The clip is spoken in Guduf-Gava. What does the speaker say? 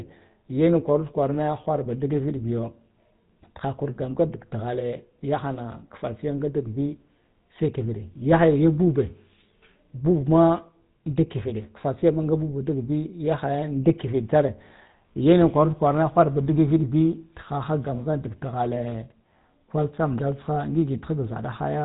yanul kwaran kwarune khwarbe ndikin biya tighakur kan gat tighale yakhana fatsiya nga tile bi se kivide yakhana ya bube bub ma intik kivide fatsiya nga bube bi yakha ndik viviɗ tare yanud gwa kwarana khwarbe ndigivuɗ bi tighe ghe gatgam tighale kwal tsam dalta kha tighik za khaya